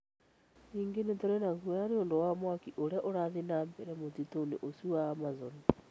Ningĩ nĩ tũrĩ na guoya nĩ ũndũ wa mwaki ũrĩa ũrathiĩ na mbere mũtitũ-inĩ ucio wa Amazon.